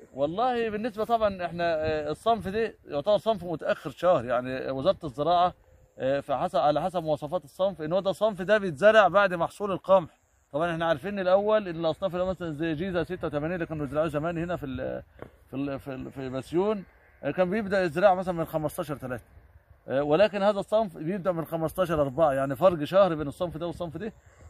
والله بالنسبه طبعا احنا آه، الصنف ده يعتبر صنف متاخر شهر يعني آه، وزاره الزراعه آه، فحسب على حسب مواصفات الصنف ان هو ده الصنف ده بيتزرع بعد محصول القمح طبعا احنا عارفين الاول ان الاصناف اللي مثلا زي جيزه 86 اللي كانوا بيزرعوها زمان هنا في في في, ال في بسيون كان بيبدا الزراعه مثلا من 15 3 ولكن هذا الصنف بيبدا من 15 4 يعني فرق شهر بين الصنف ده والصنف ده